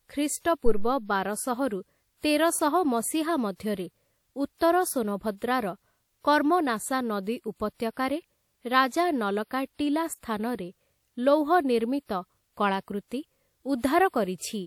ଖ୍ରୀଷ୍ଟପୂର୍ବ ବାରଶହ ରୁ ତେରଶହ ମସିହା ମଧ୍ୟରେ ଉତ୍ତର ସୋନଭଦ୍ରାର କର୍ମନାସା ନଦୀ ଉପତ୍ୟକାରେ ରାଜା ନଲ କା ଟୀଲା ସ୍ଥାନରେ ଲୌହ ନିର୍ମିତ କଳାକୃତି ଉଦ୍ଧାର କରିଛି ।